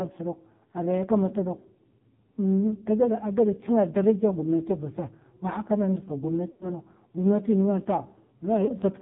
rant sdok, arai ya kamata dok agaɓa chi'nga a daraja gumnatiya vasa nga hakana ndva gumnati, gumnati nènga nta, ai vat